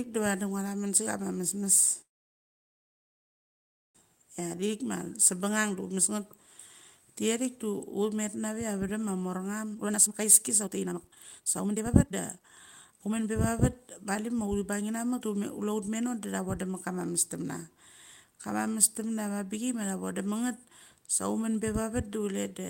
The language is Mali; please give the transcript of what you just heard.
da vadi ngua thamon se chama mesmes chia. Ithik ma sabanang de u mes ngat. Tiathik de ut met nave chia avethem ma morngam, ut chonanas semecha ka aiski sa ut tet inamach, sa u men de vavet. Da mali ma uthi bang inach de chule ut meno de cha vodem ma kama mestemna. Kama ma mestemna avanbichi ma ngat, sa u men pevvet de chule de